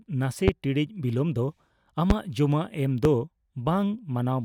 ᱱᱟᱥᱮᱹ ᱴᱤᱲᱤᱡ ᱵᱤᱞᱚᱢ ᱫᱚ ᱟᱢᱟᱜ ᱡᱚᱢᱟ ᱮᱢ ᱫᱚ ᱵᱟᱝ ᱢᱟᱱᱟᱣ